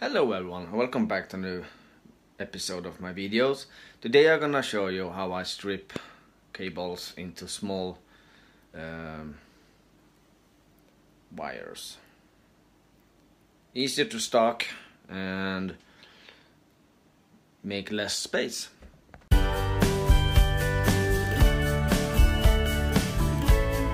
Hello everyone, welcome back to a new episode of my videos. Today I'm gonna show you how I strip cables into small um, wires. Easier to stock and make less space.